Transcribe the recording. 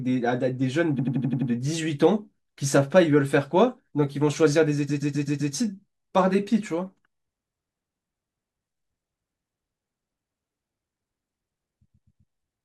des, à des jeunes de 18 ans qui savent pas ils veulent faire quoi, donc ils vont choisir des études par dépit, tu vois,